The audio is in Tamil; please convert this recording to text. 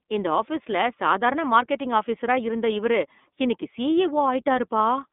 இந்த ஆபீஸ்ல சாதாரண மார்க்கெட்டிங் ஆபிஸரா இருந்த இவர் இன்னைக்கு சிஇஓ ஆயிட்டாருப்பா!